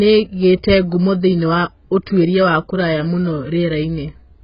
nĩ-ĩigite ngumo thĩiniĩ wa ũtwĩria wa kũraya mũno rĩerainĩ.